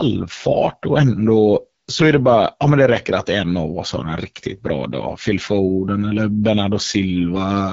halvfart och ändå så är det bara, ja men det räcker att en av oss har en riktigt bra dag. Phil Foden eller Bernardo Silva